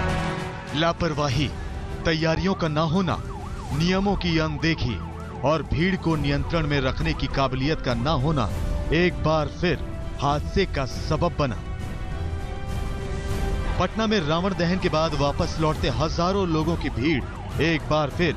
लापरवाही तैयारियों का ना होना नियमों की अनदेखी और भीड़ को नियंत्रण में रखने की काबिलियत का ना होना एक बार फिर हादसे का सबब बना पटना में रावण दहन के बाद वापस लौटते हजारों लोगों की भीड़ एक बार फिर